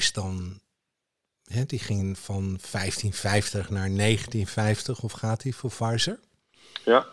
dan. die ging van 15,50 naar 19,50 of gaat die voor Pfizer? Ja.